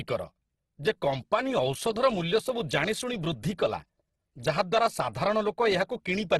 ଯେ କମ୍ପାନୀ ଔଷଧର ମୂଲ୍ୟସବୁ ଜାଣିଶୁଣି ବୃଦ୍ଧି କଲା, ଯାହା ଦ୍ୱାରା ସାଧାରଣ ଲୋକ ଏହାକୁ କିଣି